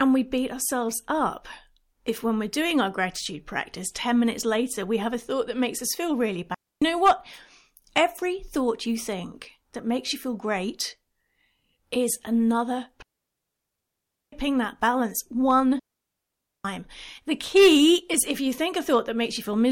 And we beat ourselves up if when we're doing our gratitude practice, 10 minutes later, we have a thought that makes us feel really bad, know what? Every thought you think that makes you feel great is another tipping that balance one time. The key is if you think a thought that makes you feel